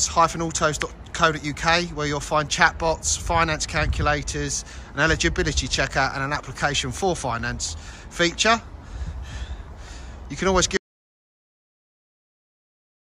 where you'll find chatbots, finance calculators, an eligibility checker and an application for finance feature. You can always give